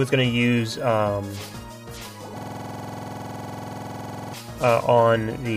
was going to use um, uh, on